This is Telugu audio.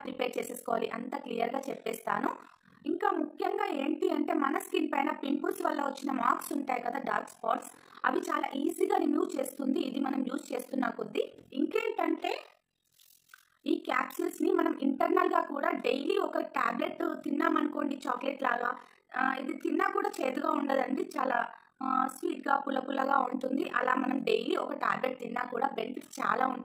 ప్రిపేర్ చేసేసుకోవాలి అంత క్లియర్గా చెప్పేస్తాను ఇంకా ముఖ్యంగా ఏంటి అంటే మన స్కిన్ పైన పింపుల్స్ వల్ల వచ్చిన మార్క్స్ ఉంటాయి కదా డార్క్ స్పాట్స్ అవి చాలా ఈజీగా రిమూవ్ చేస్తుంది ఇది మనం యూజ్ చేస్తున్న కొద్దీ ఇంకేంటంటే ఈ క్యాప్సిల్స్ ని మనం ఇంటర్నల్ గా కూడా డైలీ ఒక టాబ్లెట్ తిన్నామనుకోండి చాక్లెట్ లాగా ఇది తిన్నా కూడా చేదుగా ఉండదండి చాలా స్వీట్గా పుల్ల పుల్లగా ఉంటుంది అలా మనం డైలీ ఒక టాబ్లెట్ తిన్నా కూడా బెనిఫిట్స్ చాలా